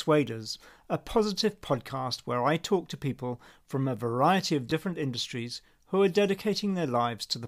Persuaders, a positive podcast where I talk to people from a variety of different industries who are dedicating their lives to the